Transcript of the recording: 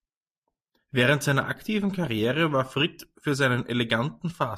Während seiner aktiven Karriere war Frith für seinen eleganten Fahrstil